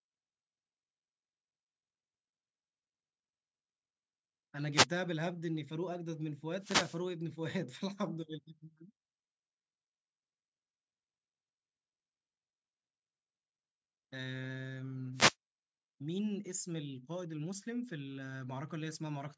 انا جبتها بالهبد ان فاروق اجدد من فؤاد طلع فاروق ابن فؤاد فالحمد لله أم، مين اسم القائد المسلم في المعركه اللي هي اسمها معركه